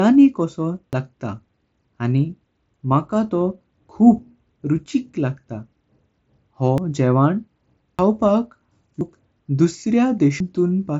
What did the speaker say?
कशो लागतं आनी माका तो खूब रुचिक लागतां हो जेवन खावपाक लोक दुसऱ्या देशांतुन